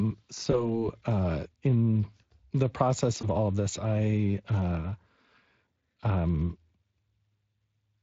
so uh, in the process of all of this, I uh, um,